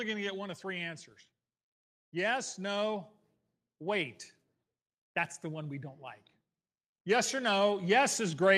going to get one of three answers yes, no, wait. That's the one we don't like. Yes or no. Yes is great.